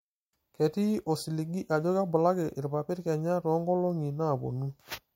ketii osiligi ajo kebulaki irpapit kenya too nkolong'i naapuonu?